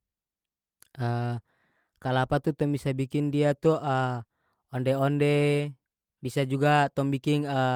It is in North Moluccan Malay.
kalapa tu tong bisa bikin dia to onde-onde bisa juga tong biking